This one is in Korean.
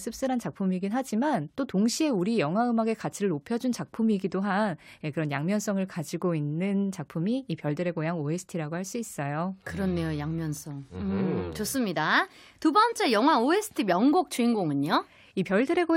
씁쓸한 작품이긴 하지만 또 동시에 우리 영화 음악의 가치를 높여준 작품이기도 한 예, 그런 양면성을 가지고 있는 작품이 이 별들의 고향 OST라고 할 수 있어요. 그렇네요, 양면성. 음, 좋습니다. 두 번째 번째 영화 OST 명곡 주인공은요? 이 별들의